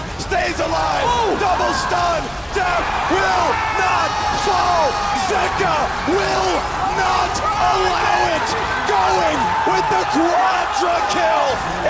stays alive. Oh. Double stun. Deft will not fall. Zeka will not allow it. Going with the Quadra kill.